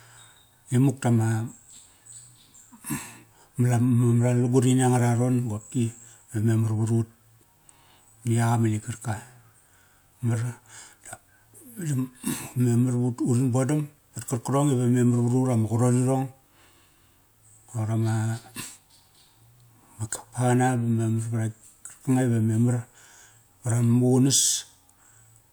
Imuk tama ngara lugurini angara ron qopkiva memar varut ni yak ama ligarka. Mar memar ivu rin bodam vat karkarong iva memar varut ama qarot irong. Roqor ama, ma kapa qana ba memar vrama, karkanga ive memar vrama mamuqanas.